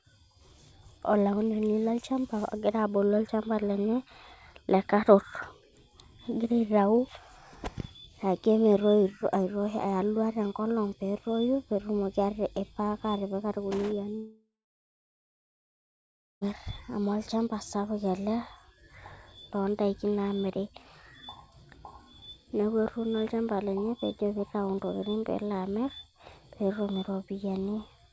Olairemoni lolchamba ogira abolu olchamba lenye le carrots egira aitayu airragie alua tenkolong' peetoyu peetumoki aipaaka atipika ilkuniani amirr, amu olchamba sapuk ele loondaiki naamiri. Neeku etuuno olchamba lenye peejo kitayu ntokitin peelo amirr peetum iropiyiani.